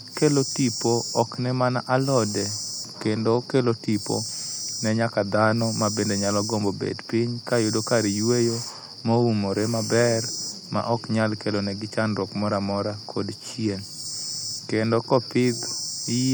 kelo tipo ok ne mana alode kendo okelo tipo ne nyaka dhano mabende nyalo gombo bet piny kayudo kar yueyo moumore maber maok nyal kelo negi chandruok moro amora kod chieng'. Kendo ka opidh